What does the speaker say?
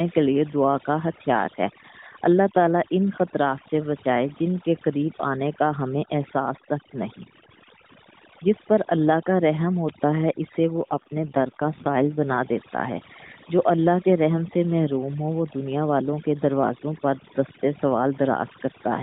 کے لیے دعا کا ہتھیار ہے اللہ تعالیٰ ان خطرات سے بچائے جن کے قریب آنے کا ہمیں احساس تک نہیں جس پر اللہ کا رحم ہوتا ہے اسے وہ اپنے در کا سائل بنا دیتا ہے جو اللہ کے رحم سے محروم ہو وہ دنیا والوں کے دروازوں پر دستے سوال دراز کرتا